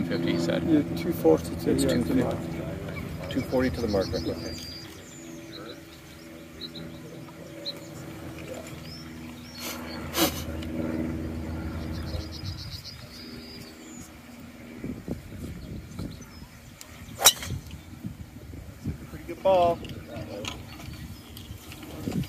150, he said. Yeah, 240 to it's the 250. Uh, 240 to the marker. Okay. Pretty good ball.